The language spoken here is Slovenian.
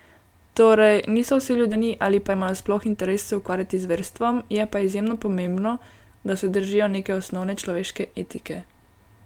Torej, niso vsi ljudje pripravljeni, ali pa imajo sploh interes se ukvarjati z verstvom, je pa izjemno pomembno, da se držijo neke osnovne človeške etike.